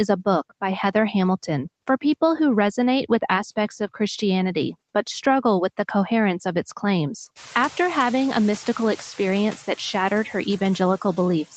is a book by Heather Hamilton for people who resonate with aspects of Christianity but struggle with the coherence of its claims. After having a mystical experience that shattered her evangelical beliefs,